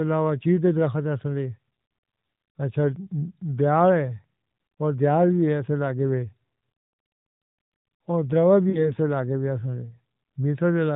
لاوا چیرت درکپت سنلے اچھا بیاہا ہے اور دھیان بھی ویسے لاگ با۔ اور دوا بھی اس لاگ با سنلے بنسا کے